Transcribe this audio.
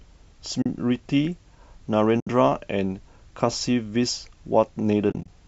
Smriti Narendra and Kasiviswanathan